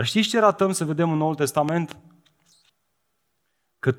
știți ce ratăm să vedem în Noul Testament? Că